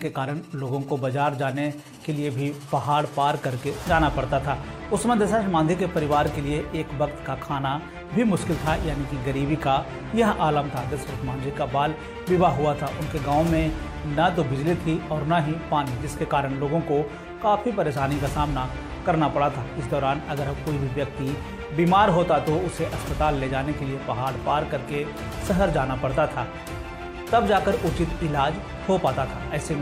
के कारण लोगों को बाजार जाने के लिए भी पहाड़ पार करके जाना पड़ता था उसमें दशरथ मांझी के परिवार के लिए एक वक्त का खाना भी मुश्किल था यानी कि गरीबी का यह आलम था दशरथ मांझी का बाल विवाह हुआ था उनके गांव में ना तो बिजली थी और ना ही पानी जिसके कारण लोगों को काफ़ी परेशानी का सामना करना पड़ा था इस दौरान अगर कोई भी व्यक्ति बीमार होता तो उसे अस्पताल ले जाने के लिए पहाड़ पार करके शहर जाना पड़ता था तब जाकर उचित इलाज हो पाता था ऐसे